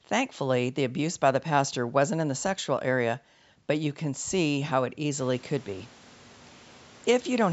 Thankfully, the abuse by the pastor wasn't in the sexual area, but you can see how it easily could be. If you don't